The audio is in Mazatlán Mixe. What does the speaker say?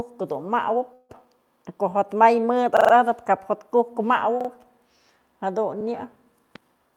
dun mawëb y ko'o jotmay mëdatëp kap jotkuk mawëb jadun yë.